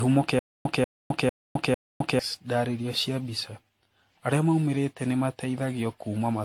Kihumo kia ndaririo cia bica, Aria maumirite nimateithagio kuuma